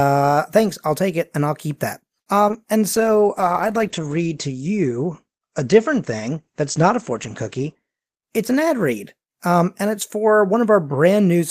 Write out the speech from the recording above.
uh, thanks, I'll take it and I'll keep that. Um, and so uh, I'd like to read to you a different thing that's not a fortune cookie. It's an ad read. Um, and it's for one of our brand new